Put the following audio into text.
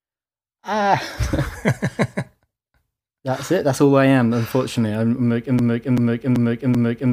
ah. That's it. That's all I am. Unfortunately, I'm, I'm a developer.